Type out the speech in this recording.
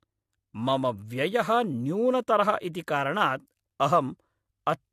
मम व्ययः न्यूनतरः इति कारणात् अहम्